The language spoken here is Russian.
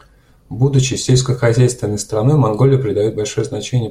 Будучи сельскохозяйственной страной, Монголия придает большое значение